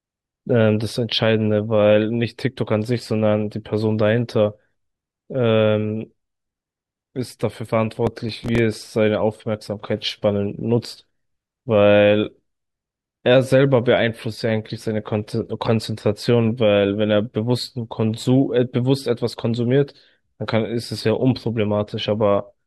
ähm, das Entscheidende, weil nicht TikTok an sich, sondern die Person dahinter ähm, ist dafür verantwortlich, wie es seine Aufmerksamkeitsspannen nutzt, weil er selber beeinflusst ja eigentlich seine Kon Konzentration, weil wenn er bewussten Konsum, äh, bewusst etwas konsumiert, dann kann, ist es ja unproblematisch, aber